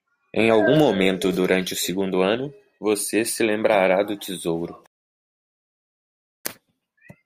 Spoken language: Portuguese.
Em algum momento durante o segundo ano?, você se lembrará do tesouro.